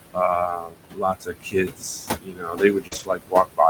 uh, lots of kids. You know, they would just like walk by you